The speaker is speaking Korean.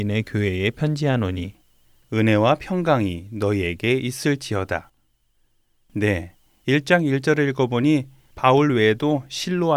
인해 교회에 편지하노니 은혜와 평강이 너희에게 있을지어다. 네, 1장 1절을 읽어보니 바울 외에도 실로아노와